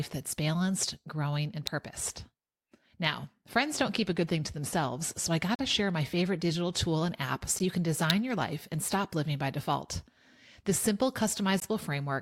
that's balanced, growing, and purposed? Now, friends don't keep a good thing to themselves, so I gotta share my favorite digital tool and app so you can design your life and stop living by default. This simple, customizable framework